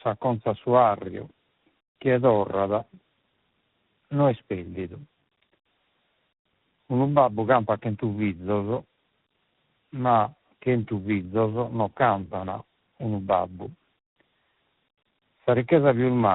s'acconzat su arriu. Chie torrat no est perdidu, unu babbu campat chentu fizos ma chentu fizos non campan unu babbu, sa ricchesa pius